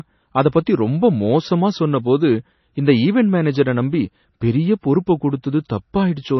அத பத்தி ரொம்ப மோசமா சொன்னபோது, இந்த ஈவண்ட் மேனேஜரை நம்பி பெரிய பொறுப்பை கொடுத்தது தப்பாபோயிடுச்சேன்னு